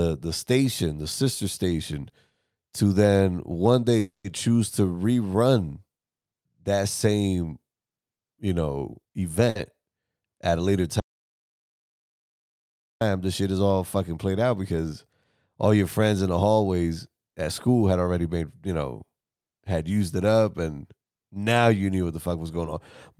the the station, the sister station, to then one day choose to rerun that same, you know, event at a later time time, the shit is all fucking played out because all your friends in the hallways at school had already made, you know, had used it up and now you knew what the fuck was going on.